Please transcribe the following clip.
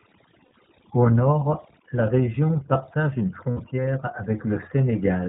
Au nord, la région partage une frontière avec le Sénégal.